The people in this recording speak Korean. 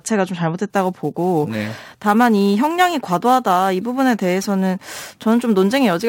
자체가 좀 잘못됐다고 보고 네. 다만 이 형량이 과도하다 이 부분에 대해서는 저는 좀 논쟁의 여지가